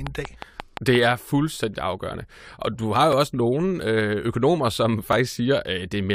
i dag? Det er fuldstændig afgørende. Og du har jo også nogle øh, økonomer, som faktisk siger, at øh, det er mere